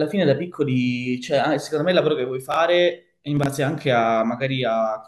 alla fine da piccoli, cioè, ah, secondo me il lavoro che vuoi fare è in base anche a magari a